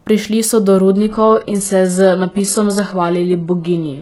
Prišli so do rudnikov in se z napisom zahvalili boginji.